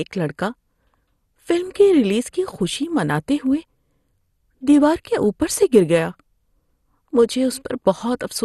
ایک لڑکا فلم کی ریلیز کی خوشی مناتے ہوئے دیوار کے اوپر سے گر گیا۔ مجھے اس پر بہت افسوس